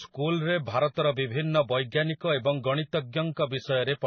ସ୍କୁଲରେ ଭାରତର ବିଭିନ୍ନ ବୈଜ୍ଞାନିକ ଏବଂ ଗଣିତଜ୍ଞଙ୍କ ବିଷୟରେ